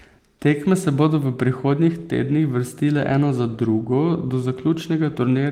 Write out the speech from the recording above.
Tekme se bodo v prihodnjih tednih vrstile ena za drugo, do zaključnega turnirja